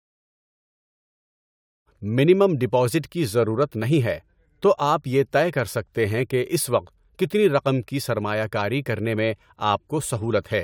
آپ کے robo advisor کو منیمم ڈپازٹ کی ضرورت نہیں ہے تو آپ یہ طے کر سکتے ہیں کہ اس وقت کتنی رقم کی سرمایہ کاری کرنے میں آپ کو سہولت ہے۔